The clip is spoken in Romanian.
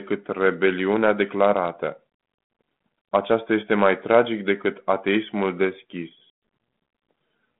decât rebeliunea declarată. Aceasta este mai tragic decât ateismul deschis.